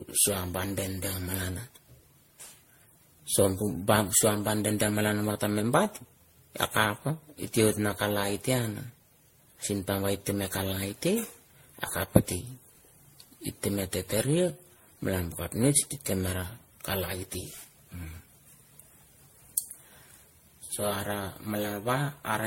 soauh bar dang, dang malanau. Soh buh bah dang, dang malan wahat meh but akapt, hiteh whit nah kalai keh ahn, sim time waih ateh meh kalai teh akaph teh. Hite meh teh teh reh malan buh capnist dih teh meh rah kalai teh, soh arah malan wah arey